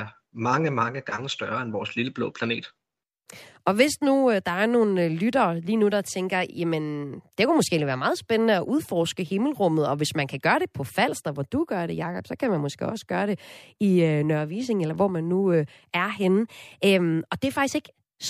mange, mange gange større end vores lille blå planet. Og hvis nu der er nogle lyttere lige nu, der tænker, jamen, det kunne måske være meget spændende at udforske himmelrummet, og hvis man kan gøre det på Falster, hvor du gør det, Jakob, så kan man måske også gøre det i Nørre Vising, eller hvor man nu er henne. og det er faktisk ikke så